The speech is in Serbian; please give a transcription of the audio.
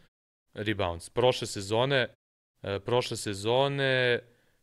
rebounds. Prošle sezone, e, prošle sezone